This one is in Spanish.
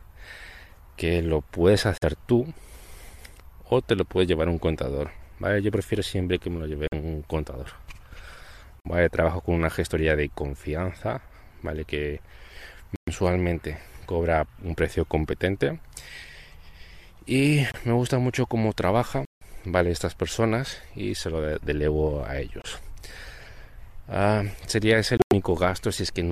que lo puedes hacer tú o te lo puedes llevar un contador. ¿vale? Yo prefiero siempre que me lo lleve un contador. ¿vale? Trabajo con una gestoría de confianza, ¿vale? Que mensualmente cobra un precio competente. Y me gusta mucho cómo trabaja, ¿vale? Estas personas y se lo delevo a ellos. Ah, sería ese el único gasto si es que no